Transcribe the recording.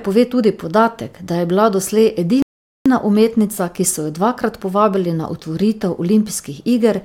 pove tudi podatek, da je bila doslej edina umetnica, ki so jo dvakrat povabili na otvoritev olimpijskih iger,